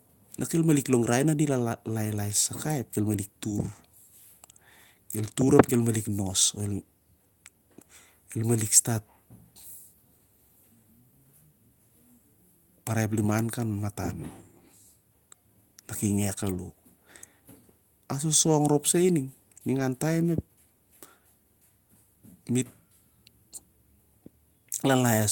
na kel malik longrai na di ki malik lai sasakai ap el malik tur. El tur ap el malik nos, ap el parai ep liman kan lon api ngek aloh ep asosong rop sah ining. Taem me't ke lalaes